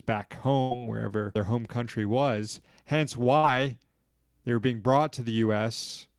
back home, wherever their home country was, hence why they were being brought to the U.S.